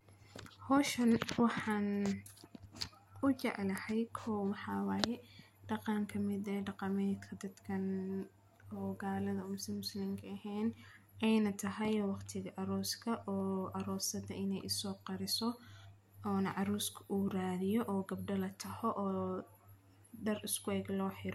Hawshan waxaan u jeclahay maxaa yeelay dhaqan ka mid ah dhaqanka galada mise Muslimka ahayn ayayna tahay waqtiga arooska. Aroosada in ay is qariso oo ninka arooska ah uu raadiyo, oo gabdho la taabto, dhaar isku eeg loo xiiro